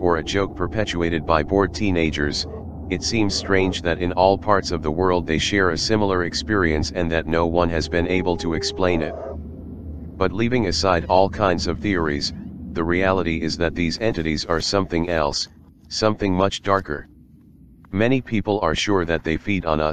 or a joke perpetuated by bored teenagers, it seems strange that in all parts of the world they share a similar experience and that no one has been able to explain it. But leaving aside all kinds of theories, the reality is that these entities are something else, something much darker. Many people are sure that they feed on us,